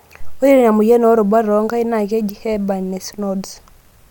Ore ina moyian oorubat oonkaik naa keji Heberdens nodes.